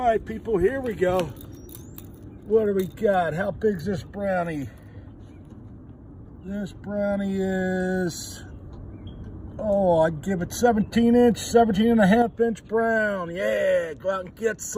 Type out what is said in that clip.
right, people, here we go. What do we got? How big's this brownie? This brownie is, oh, I'd give it 17 inch, 17 and a half inch brown. Yeah, go out and get